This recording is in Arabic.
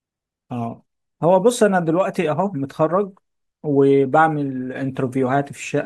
اه هو بص انا دلوقتي اهو متخرج وبعمل انترفيوهات في ش...